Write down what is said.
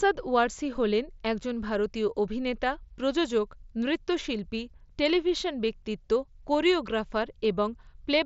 ওয়ারসি হলেন একজন ভারতীয় অভিনেতা, প্রযোজক, নৃত্যশিল্পী, টেলিভিশন ব্যক্তিত্ব, কোরিওগ্রাফার এবং প্লেব্যাক